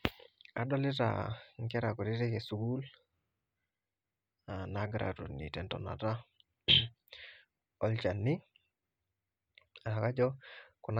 Kadolita inkera kutitik esukuul naagira aatoni te intonata olchani, naa kajo kuna